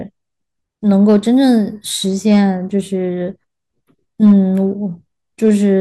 能够真正实现，就是嗯，我就是